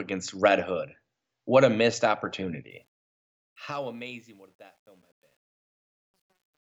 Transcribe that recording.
against Red Hood. What a missed opportunity. How amazing would that film have been? This is why you don't